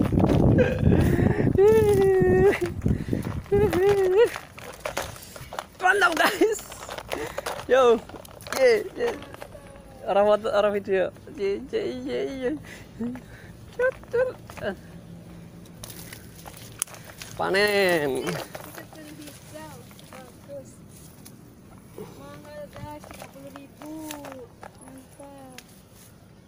mantap guys yo ye ye orang foto orang video ye ye ye ye panen mahal guys, ribu. Mantap.